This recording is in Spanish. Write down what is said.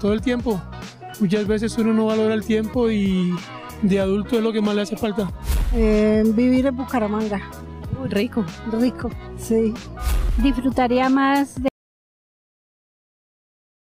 todo el tiempo. Muchas veces uno no valora el tiempo y de adulto es lo que más le hace falta. Eh, vivir en Bucaramanga. rico. Rico, sí. Disfrutaría más